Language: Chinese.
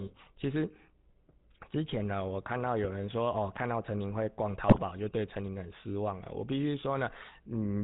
你其实。之前呢，我看到有人说，哦，看到陈宁会逛淘宝就对陈宁很失望了。我必须说呢，嗯，